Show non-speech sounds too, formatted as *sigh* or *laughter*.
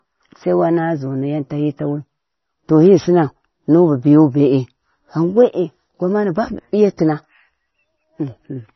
Sai wa naha zuni yau tahiyi tawi to hi Sinau nu bu biyau bee ghau we’e ghamani babu p’iyatin. *hesitation*